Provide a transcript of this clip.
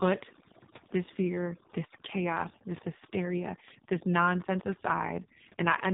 Put this fear, this chaos, this hysteria, this nonsense aside. And I